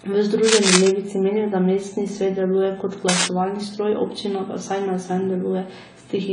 V Združeni levici menijo, da mestni svet deluje kot glasovalni stroj, občina pa vsaj navzven deluje